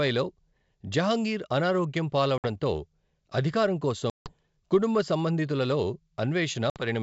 ఇరవైలో, జహంగీర్ అనారోగ్యం పాలవడంతో, అధికారం కోసం కుటుంబ సంబంధితులలో అన్వేషణ